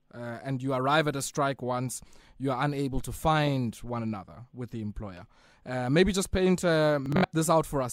uh, and you arrive at a strike once you are unable to find one another with the employer. Uh, maybe just paint, uh, map this out for us,